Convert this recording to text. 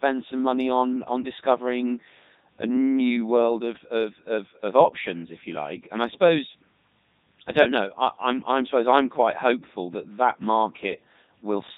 spend some money on on discovering a new world of of of, of options, if you like. And I suppose I don't know. I, I'm I'm suppose I'm quite hopeful that that market will